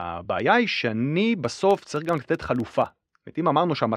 הבעיה היא שאני בסוף צריך גם לתת חלופה. זאת אומרת, אם אמרנו